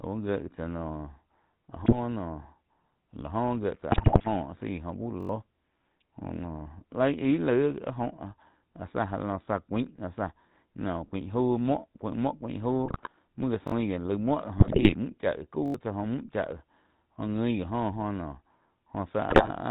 áuh jié gi tsá noh áh joh noh láh joh gié tsá áh joh ohzái jóh úh loh jóh noh laig aíh laig áh joh áh záh, záh cuain, záh noh cuaín jau muoh cuain jau muo gá soin gi laig muo do jo yieh müh cháh cau tsá jo mü chá jo nguin ji oh joh noh, záh áh-áh